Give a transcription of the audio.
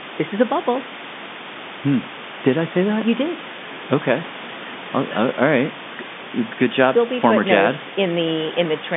"This is a bubble." Hmm. Did I say that? You did. Okay. Uh, right. Good job, There'll be former In the in the